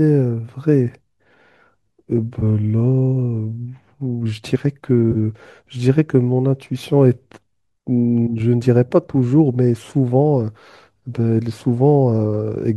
euh, vraie. Euh, ben là, euh, ou- je dirais que, je dirais que mon intuition est, mm, je ne dirais pas toujours, mais souvent, euh, ben, elle est souvent euh,